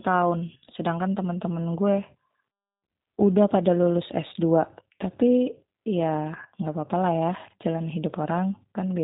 tahun sedangkan teman-teman gue udah pada lulus S2 tapi ya nggak apa-apa lah ya jalan hidup orang kan